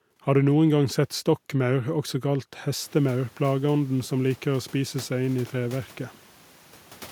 Har du noen gang sett stokkmaur, også kalt hestemaur, plageånden som liker å spise seg inn i treverket?